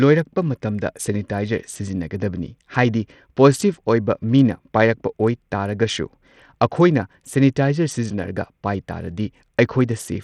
ꯂꯣꯏꯔꯛꯄ ꯃꯇꯝꯗ ꯁꯦꯅꯤꯇꯥꯏꯖꯔ ꯁꯤꯖꯤꯟꯅꯒꯗꯕꯅꯤ ꯍꯥꯏꯗꯤ ꯄꯣꯖꯤꯇꯤꯚ ꯑꯣꯏꯕ ꯃꯤꯅ ꯄꯥꯏꯔꯛꯄ ꯑꯣꯏ ꯇꯥꯔꯒꯁꯨ ꯑꯩꯈꯣꯏꯅ ꯁꯦꯅꯤꯇꯥꯏꯖꯔ ꯁꯤꯖꯤꯟꯅꯔꯒ ꯄꯥꯏ ꯇꯥꯔꯗꯤ ꯑꯩꯈꯣꯏꯗ ꯁꯦꯐ